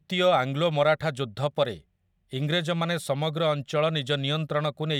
ତୃତୀୟ ଆଙ୍ଗ୍ଲୋମରାଠା ଯୁଦ୍ଧ ପରେ ଇଂରେଜ ମାନେ ସମଗ୍ର ଅଞ୍ଚଳ ନିଜ ନିୟନ୍ତ୍ରଣକୁ